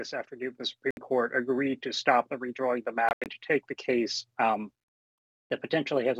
this afternoon the supreme court agreed to stop the redrawing the map and to take the case um, that potentially has a